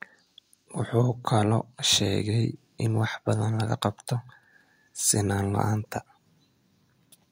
Wuxuu kaloo sheegay in wax badan laga qabto sinnaan la’aanta.